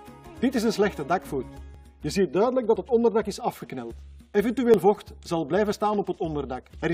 Dit is een slechte dakvoet. Je ziet duidelijk dat het onderdak is afgekneld. Eventueel vocht zal blijven staan op het onderdak. Er